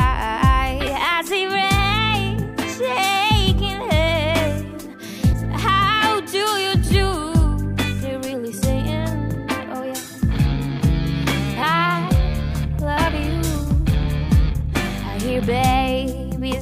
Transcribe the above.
by as see rain shaking head so How do you do? They're really saying, oh yeah I love you I hear babies